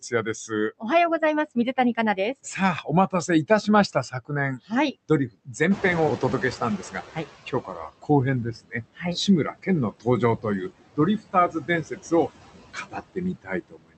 也です。おはようございます。水谷香奈です。さあ、お待たせいたしました。昨年、はい、ドリフ前編をお届けしたんですが、はい、今日からは後編ですね。はい、志村健の登場というドリフターズ伝説を語ってみたいと思いま